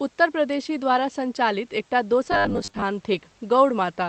उत्तर प्रदेशी द्वारा सञ्चालित एकटा दोसर अनुष्ठान थिक गौड़ माता,